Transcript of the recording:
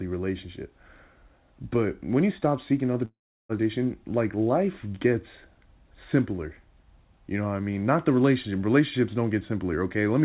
relationship. But when you stop seeking other validation, like life gets simpler. You know what I mean? Not the relationship. Relationships don't get simpler, okay? Let